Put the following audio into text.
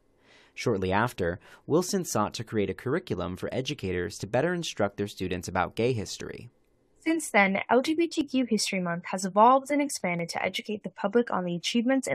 Shortly after, Wilson sought to create a curriculum for educators to better instruct their students about gay history. Since then, LGBTQ History Month has evolved and expanded to educate the public on the achievements and